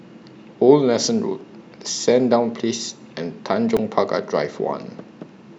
Old Nelson Road Sandown Place and Tanjong Pagar Drive one